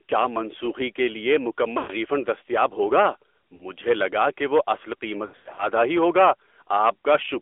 کیا منسوخی کے لیے مکمل ری فنڈ دستیاب ہوگا؟ مجھے لگا کہ وہ اصل قیمت سے آدھا ہی ہوگا۔ آپ کا